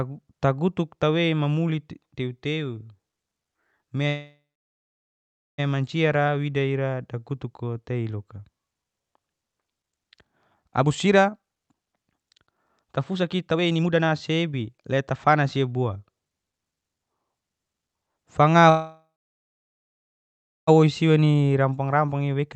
tagutuk wei mamuli teu teu me mnciara wida dagutuko teiloka. Abus ira tafusak tewei ni mudana sebi le tafanasi bua. Fanga woisiwa ni rampang rampang iwekan